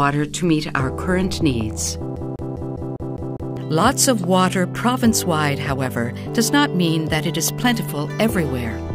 water to meet our current needs. Lots of water province-wide, however, does not mean that it is plentiful everywhere.